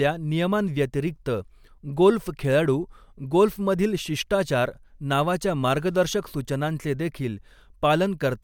नियमांव्यतिरिक्त, golf खेळाडू गोल्फमधील शिष्टाचार नावाच्या मार्गदर्शक सूचनांचे देखील पालन